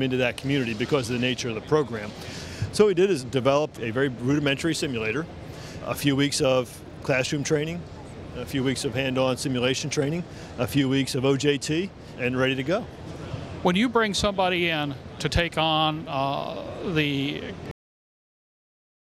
into that community because of the nature of the program. So we did is develop a very rudimentary simulator, a few weeks of classroom training, a few weeks of hand-on simulation training, a few weeks of OJT, and ready to go. When you bring somebody in to take on uh, the